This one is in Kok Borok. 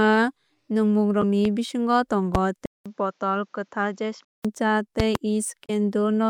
nungmungrokni bisingo tongo teh botol kwthar jasmin cha tei es cendol